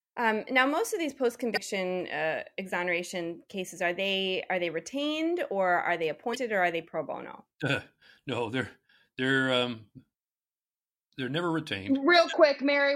Um, now, most of these post-conviction uh, exoneration cases are they are they retained or are they appointed or are they pro bono? Uh, no, they're they're um, they're never retained. Real quick, Mary,